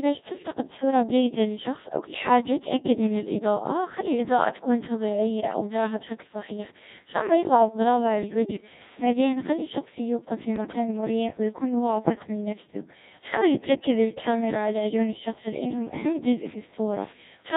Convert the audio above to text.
الإضاءة ديما خير الإضاءة الطبيعية علشان أنها تعطي وضوح وتوازن، زاوية التصوير، نجرب اه زوايا مختلفة باش نلجى أفضل واحدة تناسب ملامح الشخص، الخلفية لازم